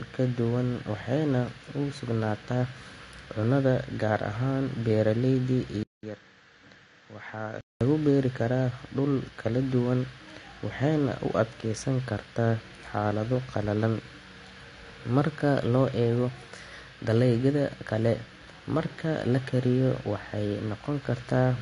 kala duwan marka lakariyo waxee noqon kartaa